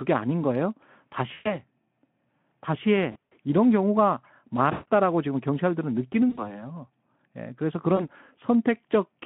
그게 아닌 거예요. 다시 해, 다시 해 이런 경우가 많았다라고 지금 경찰들은 느끼는 거예요. 예, 그래서 그런 선택적